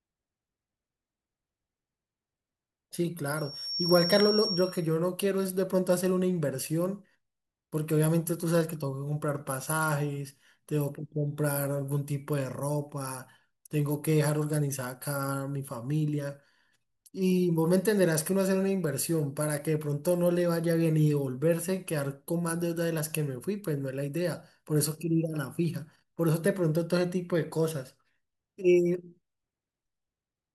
sí, claro. Igual, Carlos, lo, lo que yo no quiero es de pronto hacer una inversión Porque obviamente tú sabes que tengo que comprar pasajes, tengo que comprar algún tipo de ropa, tengo que dejar organizada acá a mi familia. Y vos me entenderás que uno hacer una inversión para que de pronto no le vaya bien y devolverse, y quedar con más deuda de las que me fui, pues no es la idea. Por eso quiero ir a la fija. Por eso te pregunto todo ese tipo de cosas. Eh,